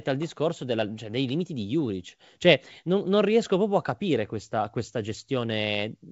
al discorso della, cioè, dei limiti di Juric. Cioè, non, non riesco proprio a capire questa, questa gestione